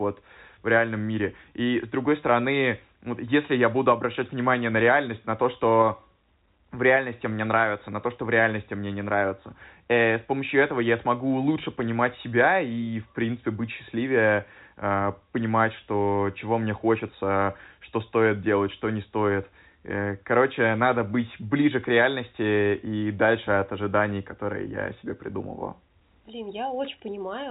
вот в реальном мире. И с другой стороны, вот если я буду обращать внимание на реальность, на то, что в реальности мне нравится, на то, что в реальности мне не нравится. Э, с помощью этого я смогу лучше понимать себя и, в принципе, быть счастливее, э, понимать, что чего мне хочется, что стоит делать, что не стоит. Э, короче, надо быть ближе к реальности и дальше от ожиданий, которые я себе придумывал. Блин, я очень понимаю.